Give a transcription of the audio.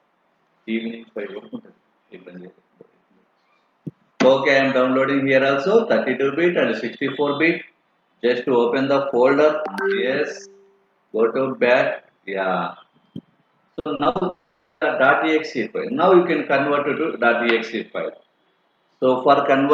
am downloading here also 32 bit and 64 bit. Just to open the folder, yes, go to back, yeah. So now the .exe file. Now you can convert it to .exe file. So for